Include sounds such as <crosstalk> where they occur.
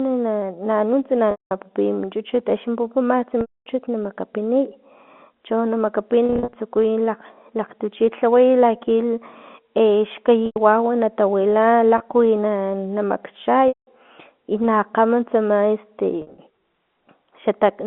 na- na nuntsa na mapupiy min chuchut axni pupumatsa chuchut na makapinit cho na makapin na tsukuy lakg- lakgtuchulhaway laki <hesitation> xkayiwau natawila lakgwi na- na makchay i na kgama tsama este xata